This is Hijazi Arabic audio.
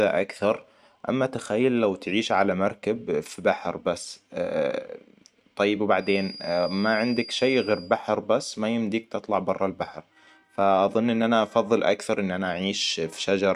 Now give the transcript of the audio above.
اكثر اما تخيل لو تعيش على مركب في بحر بس طيب وبعدين ما عندك شي غير بحر بس ما يمديك تطلع برا البحر. فاظن ان انا افضل أكثر إن أنا أعيش بشجرة